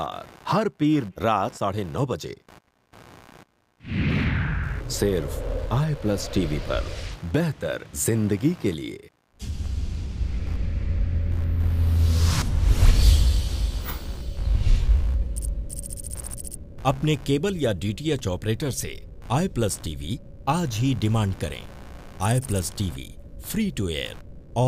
ہر پیر رات ساڑھے نو بجے صرف آئی پلس ٹی وی پر بہتر زندگی کے لیے اپنے کیبل یا ڈی ٹی ایچ آپریٹر سے آئی پلس ٹی وی آج ہی ڈیمانڈ کریں I plus T V free to year